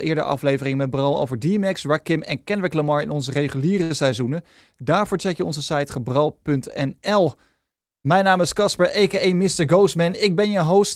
eerder afleveringen met Bral over DMX, Rakim en Kendrick Lamar in onze reguliere seizoenen. Daarvoor check je onze site gebral.nl. Mijn naam is Casper, a.k.a. Mr. Ghostman. Ik ben je host